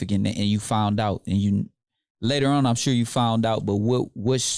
and you found out, and you later on, I'm sure you found out. But what what